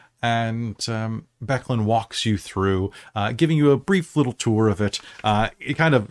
and um, Becklin walks you through, uh, giving you a brief little tour of it, uh, kind of